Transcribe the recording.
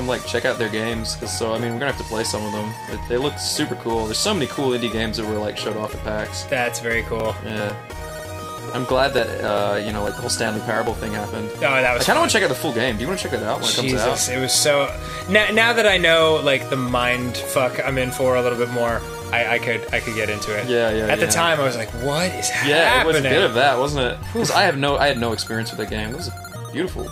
come like check out their games. Cause so I mean, we're gonna have to play some of them. They, they look super cool. There's so many cool indie games that were like showed off at PAX. That's very cool. Yeah. I'm glad that uh, you know, like the whole Stanley Parable thing happened. Oh, that was. I kind of want to check out the full game. Do you want to check that out when it comes out? Jesus, it was so. Now, now that I know like the mind fuck I'm in for a little bit more, I, I could I could get into it. Yeah, yeah. At yeah. the time, I was like, "What is yeah, happening?" Yeah, it was a bit of that, wasn't it? Because I have no I had no experience with that game. It was beautiful.